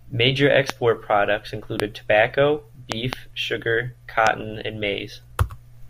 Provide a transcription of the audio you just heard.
Major export products included tobacco, beef, sugar, cotton, and maize.